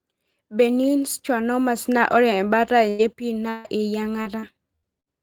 Benign schwannomas naa ore embataa enye pii naa eyiangata.